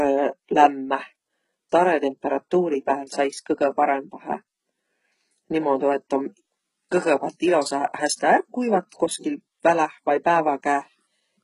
lämmäh. Tarõtemperatuuri pääl sais kõgõ parõmbahe. Niimuudu, et om kõgõpäält ilosahe häste ärq kuivat koskil väläh vai päävä käeh